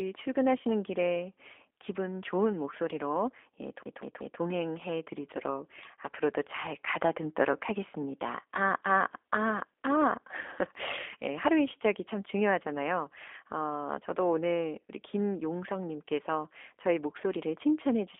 출근하시는 길에 기분 좋은 목소리로 예, 동행해 드리도록 앞으로도 잘 가다듬도록 하겠습니다. 아, 아, 아, 아. 예, 하루의 시작이 참 중요하잖아요. 어, 저도 오늘 우리 김용성님께서 저희 목소리를 칭찬해 주신